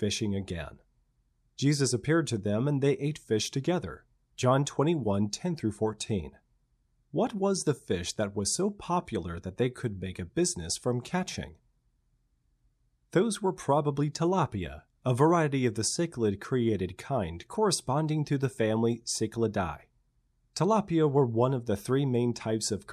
fishing again. Jesus appeared to them and they ate fish together. John 21 10 through 14. What was the fish that was so popular that they could make a business from catching? Those were probably tilapia, a variety of the cichlid created kind corresponding to the family Cichlidae. Tilapia were one of the three main types of